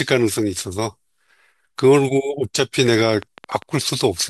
가능성이 있어서 그걸 어차피 내가 바꿀 수도